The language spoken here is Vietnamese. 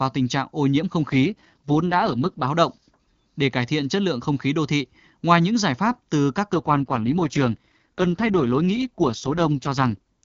vào tình trạng ô nhiễm không khí vốn đã ở mức báo động. Để cải thiện chất lượng không khí đô thị, ngoài những giải pháp từ các cơ quan quản lý môi trường, cần thay đổi lối nghĩ của số đông cho rằng